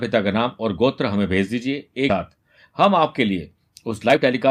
पिता का नाम और गोत्र हमें भेज दीजिए एक साथ हम आपके लिए उस लाइव टेलीकास्ट